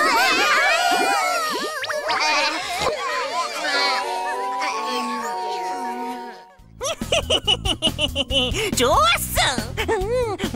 좋았어.